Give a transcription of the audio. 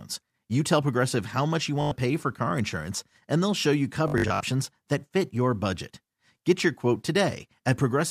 You tell Progressive how much you want to pay for car insurance, and they'll show you coverage options that fit your budget. Get your quote today at